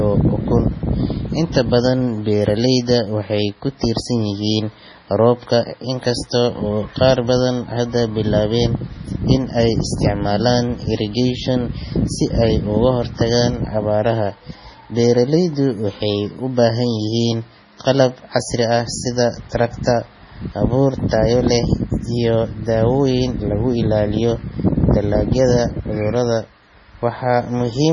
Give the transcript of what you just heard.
iyo ukun. Inta badan beeraleyda waxay ku tiirsan yihiin roobka, inkasta oo qaar badan hadda bilaabeen inay isticmaalaan irrigation si ay uga hortagaan abaaraha. Beeraleydu waxay u baahan yihiin qalab casri ah sida tractor, abuur tayo leh, iyo daawooyin lagu ilaaliyo dalagyada cudurrada. Waxaa muhiim